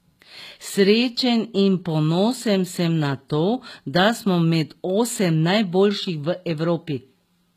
Srečen in ponosen sem na to, da smo med osem najboljših v Evropi!